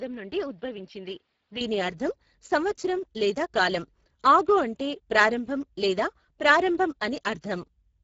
పదం నుండి ఉద్భవించింది, దీని అర్థం సంవత్సరం లేదా కాలం, ఆగు అంటే ప్రారంభం లేదా ప్రారంభం అని అర్థం.